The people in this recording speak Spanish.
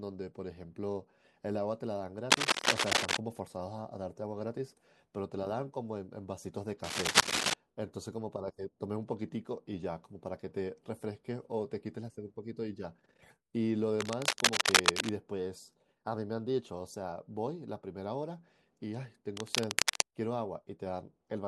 donde, por ejemplo, el agua te la dan gratis, o sea, están como forzados a, a darte agua gratis, pero te la dan como en, en vasitos de café. Entonces, como para que tomes un poquitico y ya, como para que te refresques o te quites la sed un poquito y ya. Y lo demás, como que, y después, a mí me han dicho, o sea, voy la primera hora y, ay, tengo sed, quiero agua, y te dan el